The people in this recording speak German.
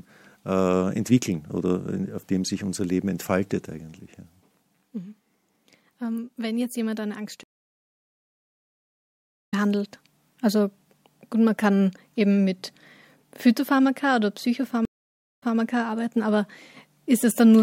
äh, entwickeln oder auf dem sich unser Leben entfaltet eigentlich. Ja. Mhm. Ähm, wenn jetzt jemand eine Angststörung behandelt? Also gut, man kann eben mit Phytopharmaka oder Psychopharmaka arbeiten, aber ist es dann nur